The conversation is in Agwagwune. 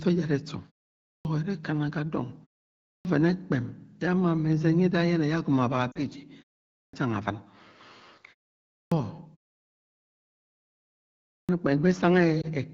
ejara etu, igogo ere ekana ga dong, oven ekpem ye ama ma ezin yida ayene ya agomo abaga ma beji jeng auin, igogo akpan-akpan egbe esang eke